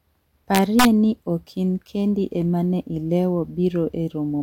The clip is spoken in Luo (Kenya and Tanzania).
Parie ni ok in kendi ema ne ilewo biro e romo